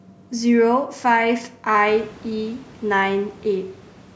zero five I E nine eight